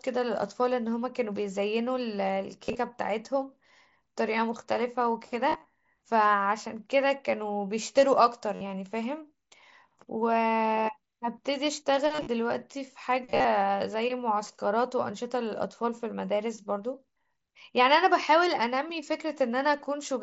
كده للأطفال ان هما كانوا بيزينوا ال- الكيكة بتاعتهم طريقة مختلفة وكده فعشان كده كانوا بيشتروا اكتر يعني فاهم وهبتدي اشتغل دلوقتي في حاجة زي معسكرات وانشطة للاطفال في المدارس برضو يعني انا بحاول انمي فكرة ان انا اكون